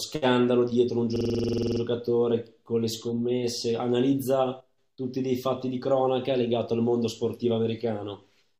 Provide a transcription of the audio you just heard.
scandalo dietro un giocatore con le scommesse, analizza tutti dei fatti di cronaca legato al mondo sportivo americano